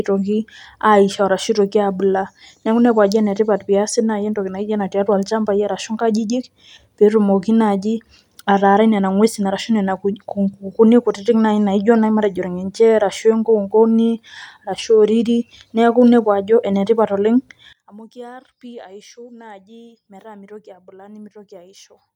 itoki aisho arashu aabulaa. Neeku iniepu ajo enetipat pee easi naji entoki naijo ena tiatua ilshambai arashu inkajijik, pee etumoki naaji ataarai niana ngwesin arashu niana kukuuni kutitik nai naijo matejo iengenje arashu enkoonkoni, arashu orriri, neeku iniepu ajo enetipat oleng' amu kearr pii aishu naaji metaa mitoki abulaa nimitoki aishoo.